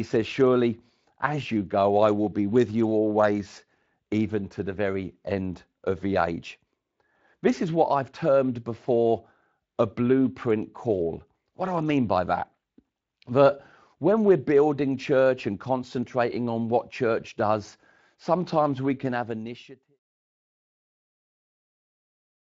says, Surely as you go, I will be with you always, even to the very end of the age. This is what I've termed before a blueprint call. What do I mean by that? That when we're building church and concentrating on what church does, sometimes we can have initiatives and plans and